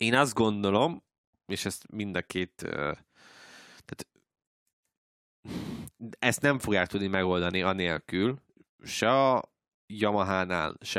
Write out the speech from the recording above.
én azt gondolom, és ezt mind a két tehát ezt nem fogják tudni megoldani anélkül, se a Yamaha-nál, se